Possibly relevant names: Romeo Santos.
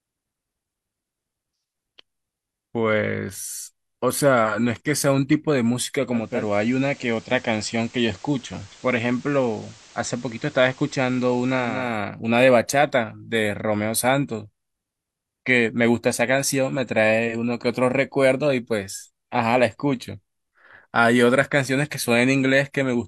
Pues, o sea, no es que sea un tipo de música como tal, pero hay una que otra canción que yo escucho. Por ejemplo, hace poquito estaba escuchando una, una de bachata de Romeo Santos, que me gusta esa canción, me trae uno que otro recuerdo y pues, ajá, la escucho. Hay otras canciones que son en inglés que me gusta